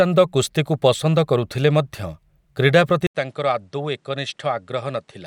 ଚାନ୍ଦ କୁସ୍ତିକୁ ପସନ୍ଦ କରୁଥିଲେ ମଧ୍ୟ କ୍ରୀଡ଼ା ପ୍ରତି ତାଙ୍କର ଆଦୌ ଏକନିଷ୍ଠ ଆଗ୍ରହ ନଥିଲା